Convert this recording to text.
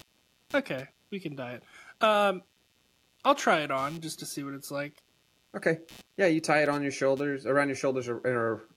okay, we can dye it. Um, I'll try it on just to see what it's like. Okay. Yeah, you tie it on your shoulders, around your shoulders, or, or